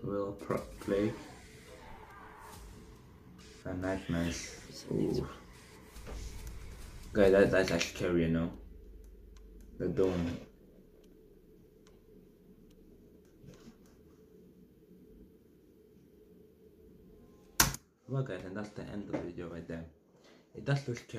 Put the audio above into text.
will play a nightmare. Ooh. Guy, that, that's actually scary, you know? the are Well guys, and that's the end of the video right there. It does look